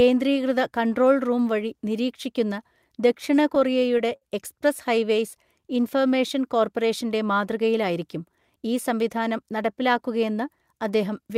കേന്ദ്രീകൃത control room വഴി നിരീക്ഷിക്കുന്ന ദക്ഷിണ കൊറിയയുടെ എക്സ്പ്രസ്സ് ഹൈവേയ്സ് ഇൻഫർമേഷൻ കോർപ്പറേഷൻ്റെ മാതൃകയിലായിരിക്കും, ഈ സംവിധാനം നടപ്പിലാക്കുകയെന്ന് അദ്ദേഹം